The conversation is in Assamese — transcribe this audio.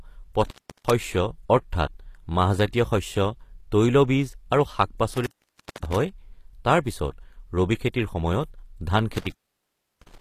শস্য অৰ্থাৎ মাহজাতীয় শস্য, তৈলবীজ আৰু শাক-পাচলিৰ হয়, তাৰ পিছত ৰবিখেতিৰ সময়ত ধান